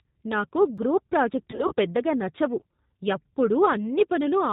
నాకు గ్రూప్ ప్రాజెక్టులు పెద్దగా నచ్చవు, ఎప్పుడూ అన్ని పనులు